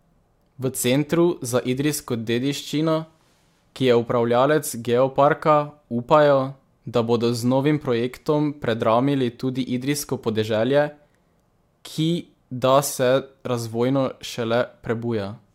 V Centru za idrijsko dediščino, ki je upravljavec geoparka, upajo, da bodo z novim projektom predramili tudi idrijsko podeželje, ki da se razvojno šele prebuja.